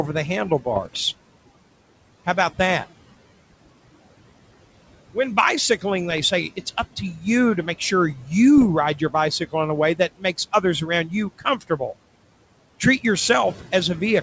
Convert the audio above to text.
over the handlebars. How about that? When bicycling, they say it's up to you to make sure you ride your bicycle in a way that makes others around you comfortable. Treat yourself as a